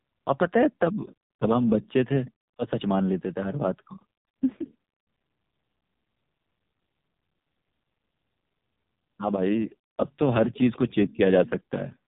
और पता है तब तब हम बच्चे थे और सच मान लेते थे हर बात को हाँ भाई अब तो हर चीज को चेक किया जा सकता है